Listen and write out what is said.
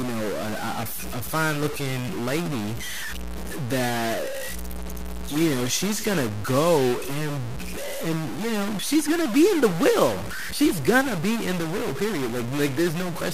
know a, a, a fine looking lady that you know, she's going to go and and you know, she's going to be in the will. She's going to be in the will, period. Like like there's no question